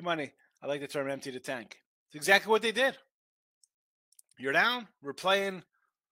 money. I like the term empty the tank. It's exactly what they did. You're down. We're playing